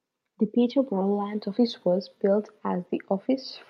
The Peterboro Land Office was built as the office